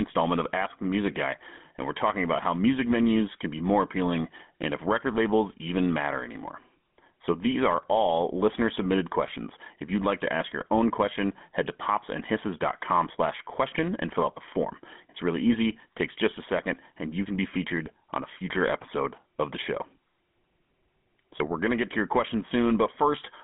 installment of Ask the Music Guy, and we're talking about how music menus can be more appealing and if record labels even matter anymore. So these are all listener submitted questions. If you'd like to ask your own question, head to popsandhisses.com slash question and fill out the form. It's really easy, takes just a second, and you can be featured on a future episode of the show. So we're going to get to your questions soon, but first,